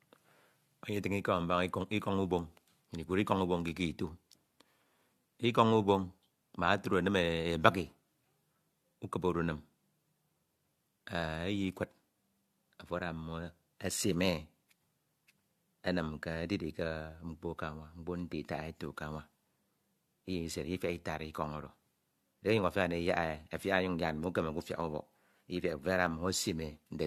Nyem nditañ Ike mbaña Ikọñ uboñ nnyin Ikud Ikoñ uboñ ke Iko itu, Ikọñ ubọñ mak otudo enim e ebihi, ukibi e udunim eyi Ikud afo ada mmoñ esimi e enim ke ediri ke anwa mkpo nte Ituk eto ke anwa, eyi Isiene Idifiak etari Ikpa oro, edieke afiade yak e efiakde nyem ndiyak nnim mutemeke ufiak ubọk, eyi isiene ofo afiat ada mwoñ esime e, nte